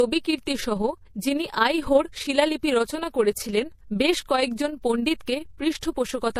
রবিকীর্ত্তি সহ, যিনি আইহোড় শিলালিপি রচনা করেছিলেন, বেশ কয়েকজন পণ্ডিতকে পৃষ্ঠপোষকতা